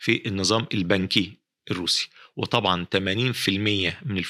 في النظام البنكي الروسي وطبعا 80% من